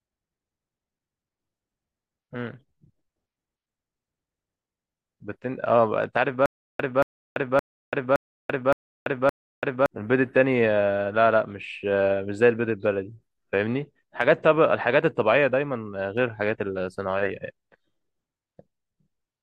مم. بتن... اه بقى- انت عارف بقى البيض التاني آه، لا لا مش آه، مش زي البيض البلدي فاهمني حاجات طب الحاجات الطبيعية دايما آه، غير الحاجات الصناعية يعني